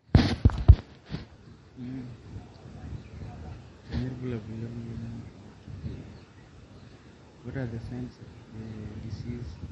kanyio irbulabul le moyian oorkipeu